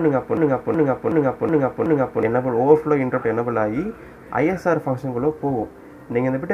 பண்ணுங்க அப்புடின்னா enable overflow interrupt enable ஆகி ஐஎஸ்ஆர் ஃபங்க்ஷனுக்குள்ளே போகும் நீங்கள் இந்த பிட்டை